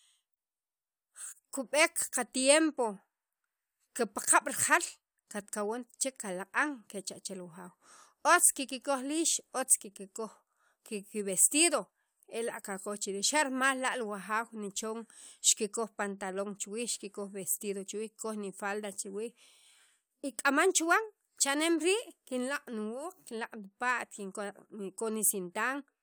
kib'eek qatiempo kipaq'ab' rijal katkawant chek kalaq'an kechache wujaw otz kikoj liix otz kikoj kivestido ela' kakoj chirij xa rimal la' wujaw nichon xikikoj pantalon chuwij xikikoj vestido chuwij xikikoj nifalda chuwij y k'aman chuwan chanemri' kinlaq' wuuq kinlaq' nipa't kinkoj nisintan